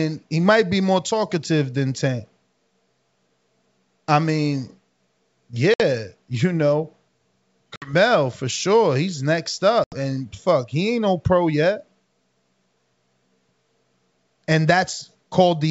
he might be more talkative than Tank. I mean, yeah, you know, Curmel for sure. He's next up. And fuck, he ain't no pro yet. And that's called the